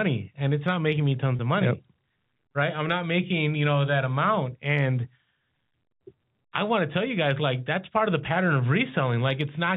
money and it's not making me tons of money. Yep. Right? I'm not making, you know, that amount and I want to tell you guys like that's part of the pattern of reselling. Like it's not